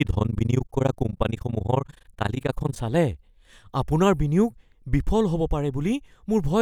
ধন বিনিয়োগ কৰা কোম্পানীসমূহৰ তালিকাখন চালে আপোনাৰ বিনিয়োগ বিফল হ’ব পাৰে বুলি মোৰ ভয়